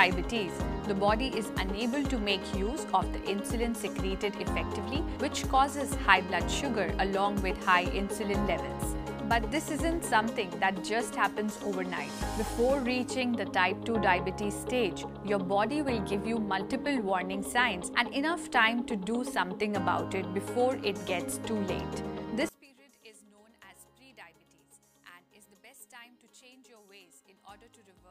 diabetes, the body is unable to make use of the insulin secreted effectively, which causes high blood sugar along with high insulin levels. But this isn't something that just happens overnight. Before reaching the type 2 diabetes stage, your body will give you multiple warning signs and enough time to do something about it before it gets too late. This period is known as pre-diabetes and is the best time to change your ways in order to reverse